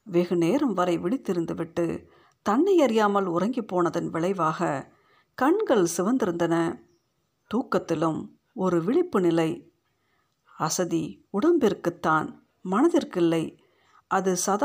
வெகு நேரம் வரை விழித்திருந்துவிட்டு தன்னை அறியாமல் உறங்கி போனதன் விளைவாக கண்கள் சிவந்திருந்தன தூக்கத்திலும் ஒரு விழிப்பு நிலை அசதி உடம்பிற்குத்தான் மனதிற்கில்லை அது சதா